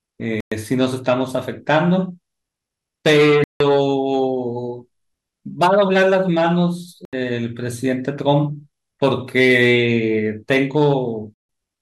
eh, sí nos estamos afectando, pero va a doblar las manos eh, el presidente Trump porque tengo,